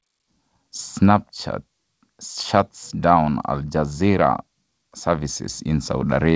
Snapchat shuts down Al Jazeera services in Saudi Arabia.